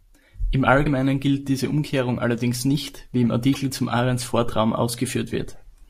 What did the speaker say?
Im Allgemeinen gilt diese Umkehrung allerdings nicht, wie im Artikel zum Arens-Fort-Raum ausgeführt wird.